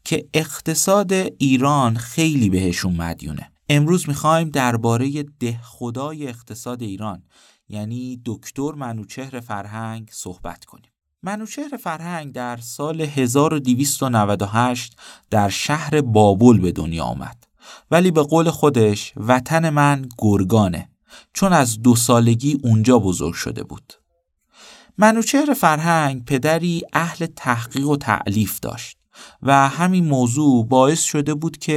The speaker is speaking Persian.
که اقتصاد ایران خیلی بهشون مدیونه امروز میخوایم درباره ده خدای اقتصاد ایران یعنی دکتر منوچهر فرهنگ صحبت کنیم منوچهر فرهنگ در سال 1298 در شهر بابل به دنیا آمد ولی به قول خودش وطن من گرگانه چون از دو سالگی اونجا بزرگ شده بود. منوچهر فرهنگ پدری اهل تحقیق و تعلیف داشت و همین موضوع باعث شده بود